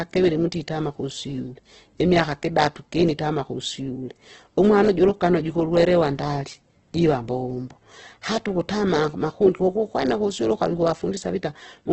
kiviri muti itama kusyule, imiaka kidatu kine itama kusyule. Umwana uju ulugano jukulwelewa ndali, jiwa mboumbo, hata ukutama makundi kukukwene kusyule uku avikuvafundisya vita,